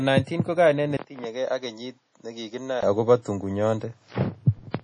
19 ko kaine ne tinyegei ak kenyit ne kikinae akobo tunguyonde